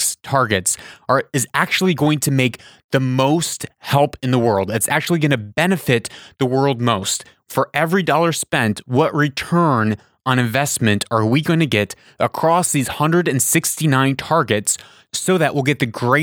targets are is actually going to make the most help in the world. It's actually going to benefit the world most. For every dollar spent, what return on investment are we going to get across these 169 targets so that we'll get the greatest